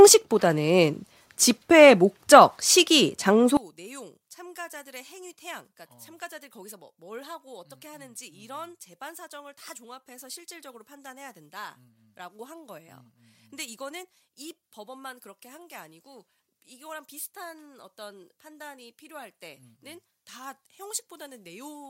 형식보다는 집회의 목적, 시기, 장소, 내용, 참가자들의 행위 태양, 그러니까 어. 참가자들 거기서 뭐, 뭘 하고 어떻게 음, 음 하는지 음, 이런 음. 재반 사정을 다 종합해서 실질적으로 판단해야 된다라고 한 거예요. 음, 근데 이거는 이 법원만 그렇게 한 게 아니고 이거랑 비슷한 어떤 판단이 필요할 때는 다 형식보다는 내용을